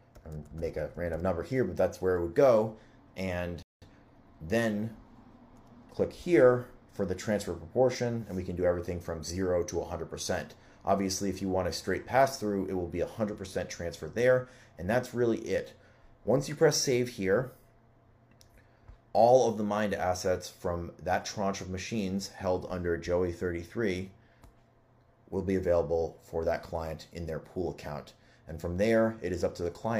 and make a random number here, but that's where it would go. And then click here for the transfer proportion and we can do everything from 0 to 100%. Obviously, if you want a straight pass through, it will be 100% transfer there, and that's really it. Once you press save here, all of the mined assets from that tranche of machines held under Joey 33 will be available for that client in their pool account. And from there, it is up to the client